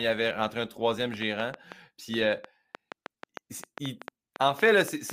y avait rentré un troisième gérant. Puis, euh, en fait, c'est